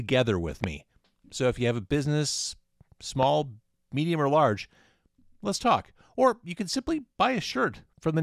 together with me. So, if you have a business, small, medium, or large, let's talk. Or you can simply buy a shirt from the